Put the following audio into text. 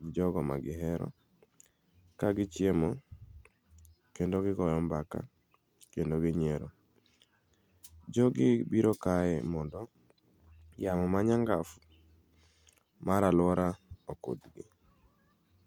gi jogo magihero kagichiemo kendo gigoyo mbakakendo ginyiero. Jogi biro kae mondo yamo manyangaf mar alora okudhgi.